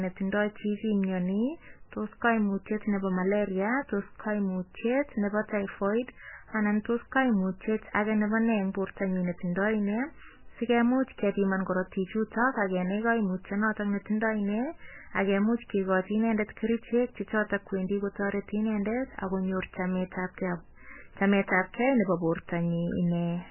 netinye Chichi nemyani tos kaimuyiet Nebo malaria kaimuyiet Nebo typhoid anan tos kaimuyiet ainon Nebo nee en bortonyin netindoi neeh sigemuch kebiman korotik chuton Kenai kaimuyik chuton neyindai inei ak kemuche kekai inendetkercheck Che choton ak kowendii kotareti inendet ak konyor chamet ab gei Nebo bortanyin inee